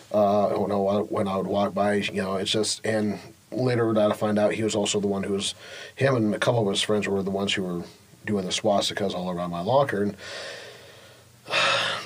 Uh, when, I, when I would walk by, you know, it's just, and later I find out he was also the one who was, him and a couple of his friends were the ones who were doing the swastikas all around my locker. And